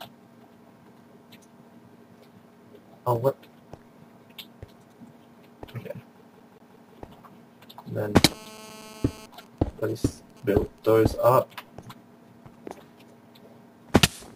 Oh, what? Okay. And then, place, build those up.